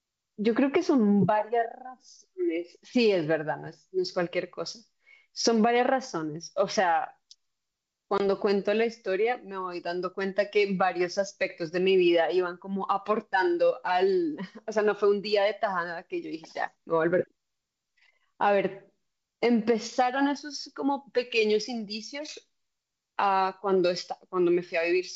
Yo creo que son varias razones. Sí, es verdad, no es, no es cualquier cosa. Son varias razones. O sea, Cuando cuento la historia, me voy dando cuenta que varios aspectos de mi vida iban como aportando al, o sea, no fue un día de tajada que yo dije, ya, me voy a volver. A ver, empezaron esos como pequeños indicios a cuando esta- cuando me fui a vivir